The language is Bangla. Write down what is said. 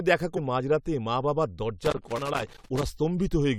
দেখা মাঝরাতে মা বাবার দরজার কড়া নাড়ায় ওরা স্তম্ভিত হয়ে